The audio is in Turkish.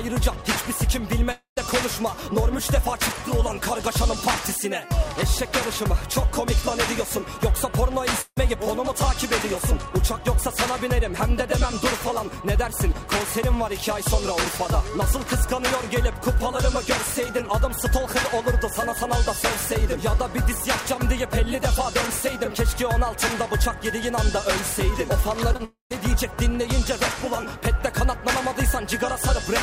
ayrıca hiçbir sikim bilmeden konuşma Norm 3 defa çıktı olan kargaşanın partisine Eşek yarışımı çok komik lan ediyorsun Yoksa porno izlemeyip onu mu takip ediyorsun Uçak yoksa sana binerim hem de demem dur falan Ne dersin konserim var iki ay sonra Urfa'da Nasıl kıskanıyor gelip kupalarımı görseydin Adım stalker olurdu sana sanalda sövseydim Ya da bir diz yapacağım diye 50 defa dönseydim Keşke on altında bıçak yediğin anda öl bilseydim O fanların dahi diyecek dinleyince rap bulan Pette kanatlanamadıysan cigara sarıp